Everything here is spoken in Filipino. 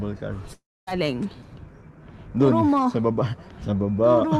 car. Saan galing? Doon, sa baba. Sa baba. Turo